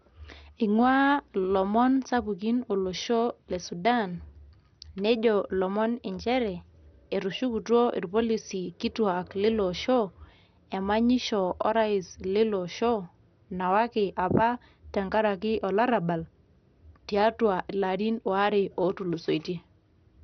Iing'ua ilomon sapukin olosho le Sudan, nejo ilomon njere, etushukutuo irpololisi kituak liloosho emanyisho o rais liloosho, nawaki apa tenkaraki olarrabal, tiatua ilarin waare otulusoitie.